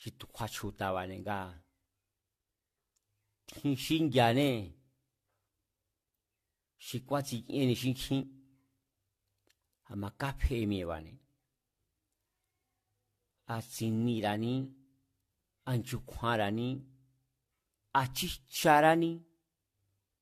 xi tu̱ kju̱a̱chju̱ta̱ba̱ne̱, ngaa̱ tjin xíngi̱a̱né xi kúaatsie kíénni xínkjín, a̱ma kafe mi̱e̱ba̱ne̱. A tsinira̱ ní a nchukju̱a̱nra̱ní a̱ chíjcharání,